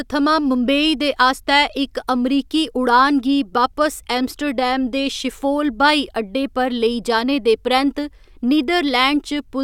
थमां मुंबई दे आस्तै इक अमरीकी उडान गी बापस एम्स्टर्डम दे शिफोल ब्हाई अड्डे पर लेई जाने दे परैंत्त नीदरलैंड च